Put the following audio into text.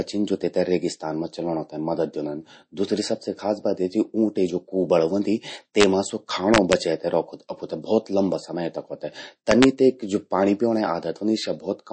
छिन, ज्वो तेते रेगिस्तान मां चलणों ते मदद द्योंदन। दूसरी सबसे खास बात या चि कि ऊंटे ज्वो कूबड़ व्होंदि, तेमा स्वो खाणों बचै ते रौखद अफू ते भौत लंबा समय तको ते। तन्नी तेकि जो पाणी प्योंणें आदत व्हंदि स्या भौत